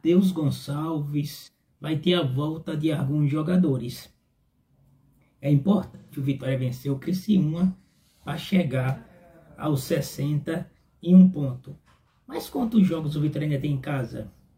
Gonçalves, vai ter a volta de alguns jogadores. É importante o Vitória vencer o Criciúma para chegar aos 61 pontos. Mas quantos jogos o Vitória tem em casa?